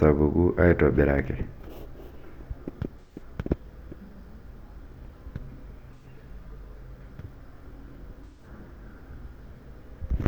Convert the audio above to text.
esapuku aitobiraki?